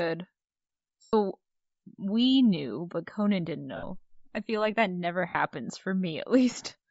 good. So we knew, but Conan didn't know. I feel like that never happens for me at least.